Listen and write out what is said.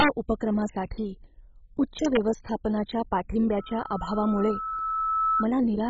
उपक्रमासाठी उच्च व्यवस्थापनाच्या पाठिंब्याच्या अभावामुळे मला निराश